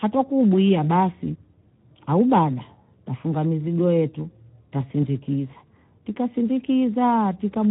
hato kubwiya basi aubada tafunga mizigo yetu tasindikiza, tikasindikiza tikabuha